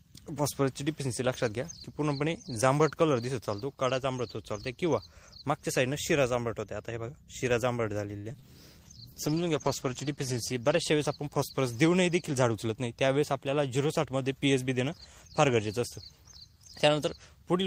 फॉस्फरसची डिफिशियन्सी लक्षात घ्या की पूर्णपणे जांभट कलर दिसत चालतो काळा जांभळत होत चालते किंवा मागच्या साईडनं शिरा जांभळत होते आता हे बघा शिरा जांभळत झालेल्या समजून घ्या फॉस्फरसची डिफिशियन्सी बऱ्याचशा वेळेस आपण फॉस्फरस देऊनही देखील झाड उचलत नाही त्यावेळेस आपल्याला झिरो साठमध्ये पी एस बी देणं फार गरजेचं असतं त्यानंतर पुढील